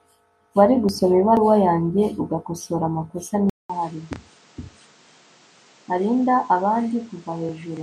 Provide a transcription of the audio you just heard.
Arinda abandi kuva hejuru